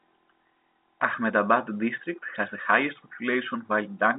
Ahmedabad district has the highest population while Dang